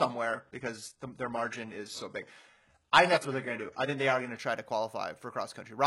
somewhere because the, their margin is so big. I think that's what they're going to do. I think they are going to try to qualify for cross country.